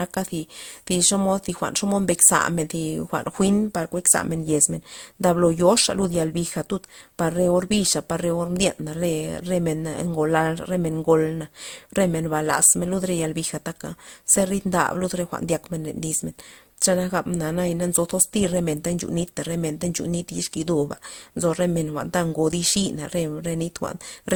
naka zi xomod tya jwa'n xomod mkek zamen zi jwa'n jwi'n par kuek zamen yezmen ndablo yoxa lud yalbij tud par re orbix par re or mbyana re men ta ngolal men ngolna re menba lazmen lud yal bija taka ze rid nda lud jwa'n ndyakmen len lizmen, xe nak naya gabna nzo toz tir re men ta nchu nita re men ta nchu bit exki doba nzo re men jwa'nta ngo di'na xina re nit re